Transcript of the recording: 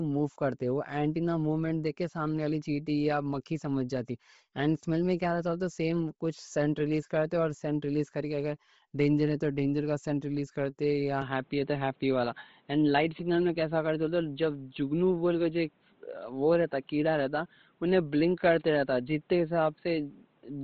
موو کرتے آنٹینا مومنٹ دیکھ کے سامنے والی چینٹیاں یا مکھی سمجھ جاتی سمجھ میں کیا رہتا؟ سیم کچھ سینٹ ریلیز کرتے، اور سینٹ ریلیز کر کے اگر دینجر ہے تو دینجر کا سینٹ ریلیز کرتے یا ہیپی ہے تو ہیپی والا اور لائٹ سگنل میں کیسا کرتے؟ جب جگنو جو ایک کیڑا رہتا، وہ بلنک کرتے رہتا؛ جتے ساب سے